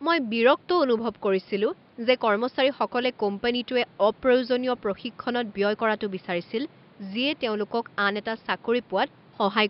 মই বিৰক্ত অনুভৱ কৰিছিলো যে কৰ্মচাৰীসকলে কোম্পানীটোৱে অপ্ৰয়োজনীয় প্ৰশিক্ষণত ব্যয় কৰাটো বিচাৰিছিল যিয়ে তেওঁলোকক আন এটা চাকৰি পোৱাত সহায়